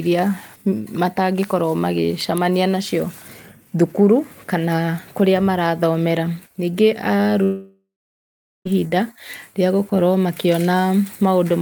iria matangĩkorwo magĩcemania nacio thukuru, kana kũrĩa marathomera. Ningĩ arutani ihinda rĩa gũkorwo makĩona maũndũ